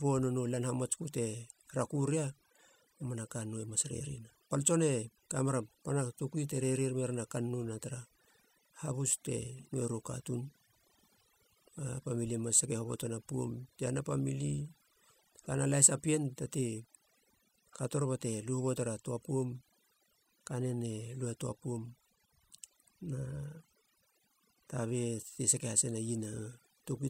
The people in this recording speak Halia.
Bipo u lan hamatskön te rakö ria mamana kannou e mas rerina. Pal tson e kamera pana toukui te reri merien a kannou na tara habus te nouerou katuun. pamili e mas sake hobotena poum iahana pamili te kana lahisa pien, tatei kator bate lu hobotera töa poum, na tabi e sake hasena iena. Tokui